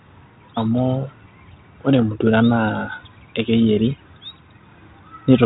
amu ore mutura naa ekeyieri